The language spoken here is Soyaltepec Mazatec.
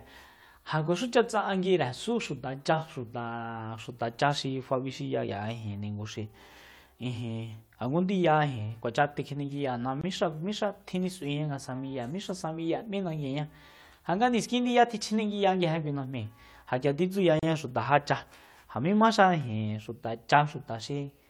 kuaxucha tsa'anguire tsu xuta cha xuta cha xi fabixiya k'ia ninguxi ijin ja ngu ndiya ijin kuacha tekjenenguiyana mixa- mixa tjinis'uiña nga sa miye mixa sa miye m'í nanguiña ja nga niskindiña kjia tichjenenguiya nguije kui najmi ja k'ia titsuyana xuta ja cha ja mí ma xa ijin xuta cha xuta xi